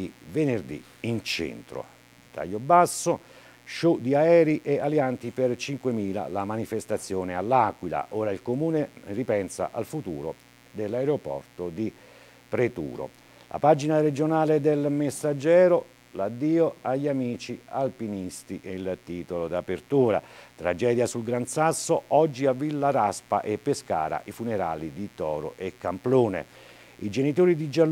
i venerdì in centro. Taglio basso, show di aerei e alianti per 5.000, la manifestazione all'Aquila. Ora il Comune ripensa al futuro dell'aeroporto di Preturo. La pagina regionale del Messaggero l'addio agli amici alpinisti e il titolo d'apertura. Tragedia sul Gran Sasso, oggi a Villa Raspa e Pescara i funerali di Toro e Camplone. I genitori di